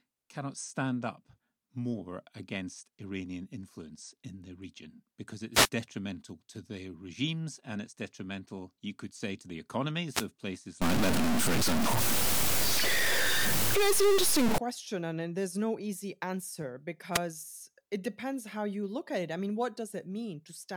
cannot stand up more against Iranian influence in the region because it is detrimental to their regimes and it's detrimental, you could say, to the economies of places like Lebanon, for example? You know, it's an interesting question, and, and there's no easy answer because it depends how you look at it. I mean, what does it mean to stand